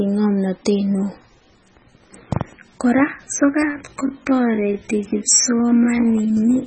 ngomnotet neo. Koraa sokat kotoreti kipsomaninik